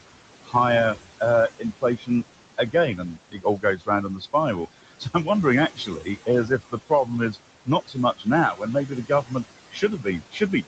higher uh, inflation again, and it all goes round in the spiral. So I'm wondering, actually, is if the problem is not so much now, when maybe the government should have been should be tightening